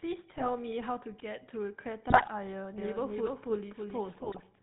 please tell me how to get to Kreta Ayer Neighbourhood Police Post